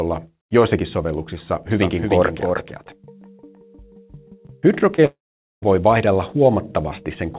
olla joissakin sovelluksissa hyvinkin korkeat. Hydrogeelin voi vaihdella huomattavasti sen